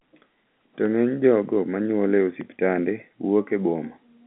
To ng`eny jogo manyuol e osiptande wuok e boma.